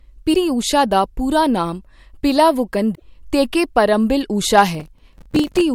ਪੀ T Usha ਦਾ ਪੂਰਾ ਨਾਮ ਪਿਲਾਵੁਕੰਦੀ ਤੇਕੇਪਰਰੰਬਿਲ ਊਸ਼ਾ ਹੈ ਪੀ ਟੀ